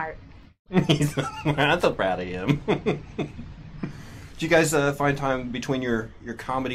I'm so proud of him. do you guys uh, find time between your your comedy